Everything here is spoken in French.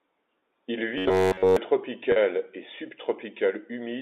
Il vit dans les forêts tropicales et subtropicales humides